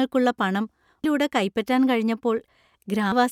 പണം മൊബൈലിലൂടെ കൈപ്പറ്റാൻ കഴിഞ്ഞപ്പോൾ ഗ്രാമവാസികൾ